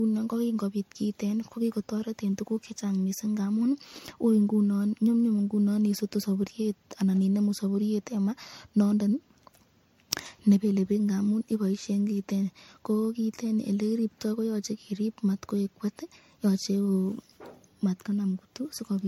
kingoit kiiton kokikotoreb mising ,nyumnyum ingunon isutu tukuk chelaldos kiiteni koyache kerib matkotwanit simangemak, anan konam